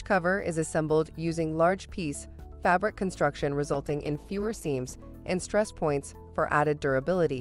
cover is assembled using large piece fabric construction resulting in fewer seams and stress points for added durability.